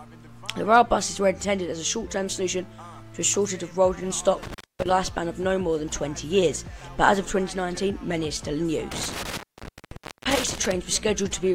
The rail buses were intended as a short term solution to a shortage of rolling stock a lifespan of no more than 20 years, but as of 2019, many are still in use. trains were scheduled to be